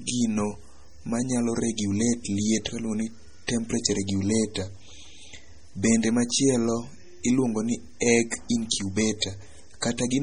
gino manyalo regulate liet iluongo ni temperaure regulator. Bende machielo iluongo ni egg incubator kata gino